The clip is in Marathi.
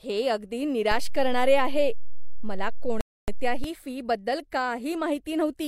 हे अगदी निराश करणारे आहे. मला कोणत्याही फीबद्दल काही माहिती नव्हती.